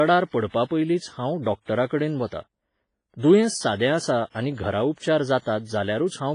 चडार पडपापयलींच हांव डॉक्टरांकडेन वतां. दुयेंस सादें आसा आनी घरां उपचार जातात जाल्यारूच हांव